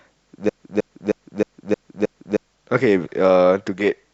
there okay uh to get